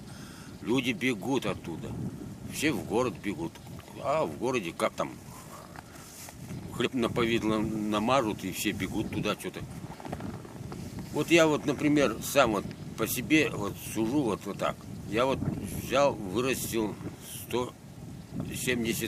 Люди бегут оттуда, все в город бегут, а в городе как там хлеб на повидло намажут, и все бегут туда что-то. Вот я вот, например, сам вот по себе вот сужу вот, вот так. Я вот взял, вырастил 170